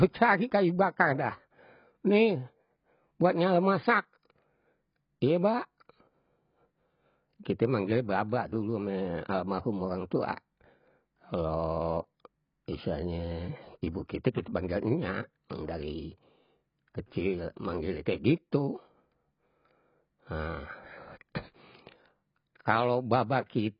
lu cari kayak bakar dah, nih buat nyala masak, iye ba kite manggilnya babak dulu ame almarhum orang tua, kalau istilahnye ibu kite, kite manggilnye enyak dari kecil manggilnya kayak gitu. Nah kalo babak kita